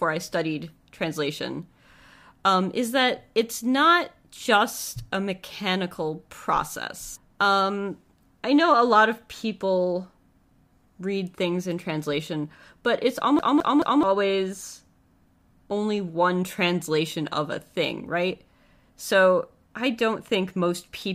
I studied translation um, is that it's not just a mechanical process. Um, I know a lot of people read things in translation, but it's almost always only one translation of a thing, right? So I don't think most